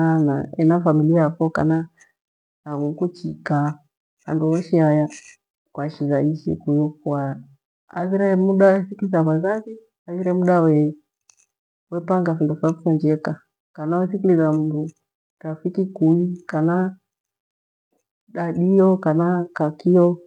hena familia yafo kana handu kuchiika handu huhoshe haya kwaishi kuya kwa haghire muda wa thikilitha vathathi na haghire muda wa panga vindo fyafo njeka kana wathikilitha mru rafiki kui kana dadio kana kakio